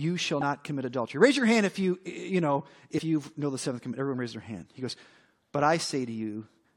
you shall not commit adultery. Raise your hand if you, you know, if you know the seventh commandment. Everyone raise their hand. He goes, But I say to you,